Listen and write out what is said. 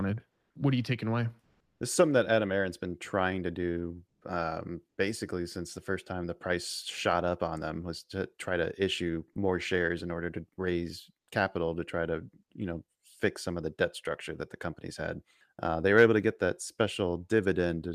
wanted. What are you taking away? This is something that Adam Aron's been trying to do um, basically since the first time the price shot up on them was to try to issue more shares in order to raise capital to try to you know fix some of the debt structure that the companies had. Uh, they were able to get that special dividend to,